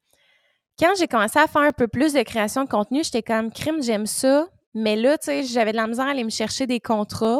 quand j'ai commencé à faire un peu plus de création de contenu, j'étais comme crime, j'aime ça. Mais là, tu sais, j'avais de la misère à aller me chercher des contrats.